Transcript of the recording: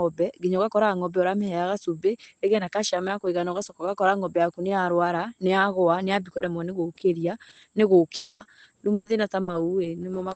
ng'ombe nginya ũgakoraga ng'ombe ũramĩheaga cumbĩ, ĩgĩe na calcium ya kũigana, ũgacoka ũgakora ng'ombe yaku nĩyarũara, nĩyagũa, nĩyambia kũremwo nĩ gũkĩria nĩ gũkĩra, rĩu mathĩna ta mau-ĩ nĩmo